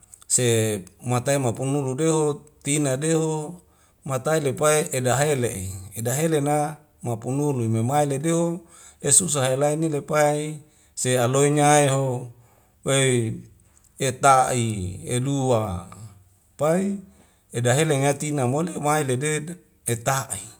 sep matai mapu nuru dehot tina deho matai leipai edahale'e edahelena mapunulu llemamhai ledeuo esusa helaini ni lepai se aloinyaheho wei eta'i edua pai edahelenga tina mole mai dedeta eta'i